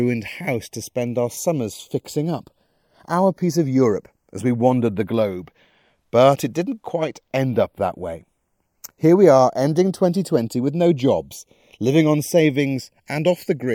ruined house to spend our summers fixing up, our piece of Europe as we wandered the globe, but it didn't quite end up that way. Here we are ending 2020 with no jobs, living on savings and off the grid